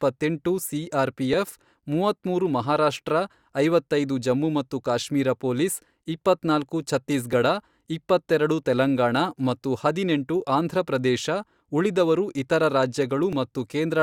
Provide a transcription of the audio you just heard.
ಇಪ್ಪತ್ತೆಂಟು ಸಿಆರ್ಪಿಎಫ್, ಮೂವತ್ಮೂರು ಮಹಾರಾಷ್ಟ್ರ, ಐವತ್ತೈದು ಜಮ್ಮು ಮತ್ತು ಕಾಶ್ಮೀರ ಪೊಲೀಸ್, ಇಪ್ಪತ್ನಾಲ್ಕು ಛತ್ತೀಸ್ಗಢ, ಇಪ್ಪತ್ತೆರೆಡು ತೆಲಂಗಾಣ ಮತ್ತು ಹದಿನೆಂಟು ಆಂಧ್ರಪ್ರದೇಶ ಉಳಿದವರು ಇತರ ರಾಜ್ಯಗಳು ಮತ್ತು